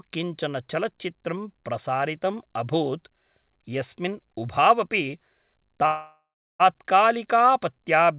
किञ्चन चलच्चित्रं प्रसारितम् अभूत् यस्मिन् उभावपि तात्कालिकापत्याभ्यां